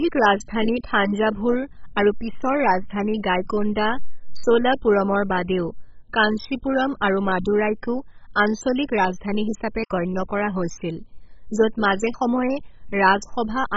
ৰাজধানী থাঞ্জাভুৰ আৰু পিছৰ ৰাজধানী গাইকোণ্ডা চোলাপুৰমৰ বাদেও কাঞ্চিপুৰম আৰু মাদুৰাইকো আঞ্চলিক ৰাজধানী হিচাপে গণ্য কৰা হৈছিল য'ত মাজে সময়ে ৰাজসভা